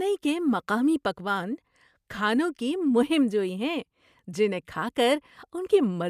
کے مقامی پکوان کھانوں کی مہم جوئی ہیں جنہیں کھا کر ان کی